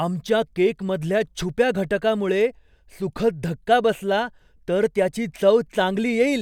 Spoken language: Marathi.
आमच्या केकमधल्या छुप्या घटकामुळे सुखद धक्का बसला तर त्याची चव चांगली येईल!